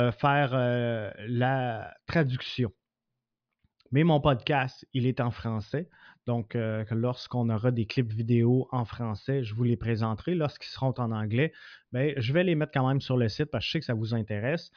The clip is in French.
faire la traduction mais mon podcast, il est en français. Donc, euh, lorsqu'on aura des clips vidéo en français, je vous les présenterai. Lorsqu'ils seront en anglais, ben, je vais les mettre quand même sur le site parce que je sais que ça vous intéresse.